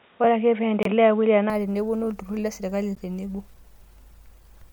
Pooki ake pee eendelea wilaya naa tenepuoni lturrur le sirkali tenebo